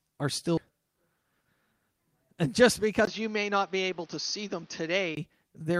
are still And just because you may not be able to see them today, they're